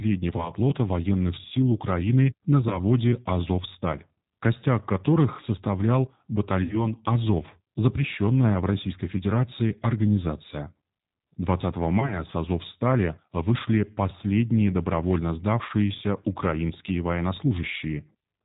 последнего оплота военных сил Украины на заводе «Азовсталь», костяк которых составлял батальон «Азов», запрещенная в Российской Федерации организация. 20 мая с «Азовстали» вышли последние добровольно сдавшиеся украинские военнослужащие,